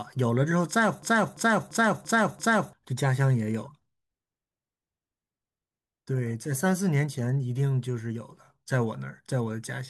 有了之后再我就家乡也有。对，在三四年前一定就是有的，在我那儿，在我的家